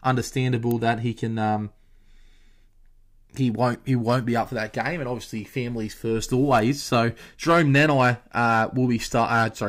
understandable that he can um, he won't he won't be up for that game, and obviously family's first always. So Jerome Nanai uh, will be start uh, sorry